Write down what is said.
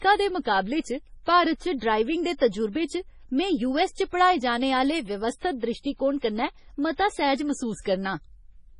दे मुकाबले च भारत च ड्राइविंग दे तजुर्बे च, में यूऐस्स च पढ़ाए जाने आह्‌ले व्यवस्थत द्रिश्टीकोण कन्नै मता सैह्ज मसूस करनां।